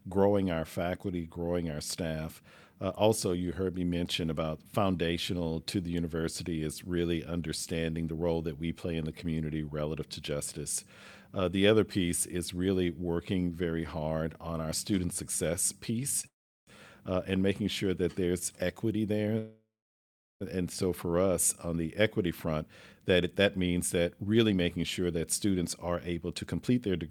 growing our faculty, growing our staff. Uh, also, you heard me mention about foundational to the university is really understanding the role that we play in the community relative to justice. Uh, the other piece is really working very hard on our student success piece uh, and making sure that there's equity there. And so for us on the equity front, that it, that means that really making sure that students are able to complete their